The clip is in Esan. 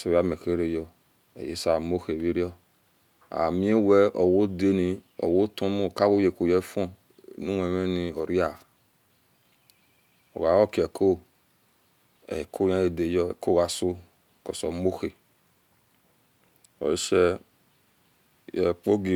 sovami keryo ehiasemuha viro amiweowodani owota mu omawoye kuyegn anwe mini oria ogno keku-eku hiadiya eku aso cause orun hia oashe kogi